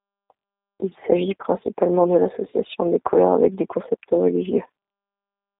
Il s'agit principalement de l'association des couleurs avec des concepts religieux.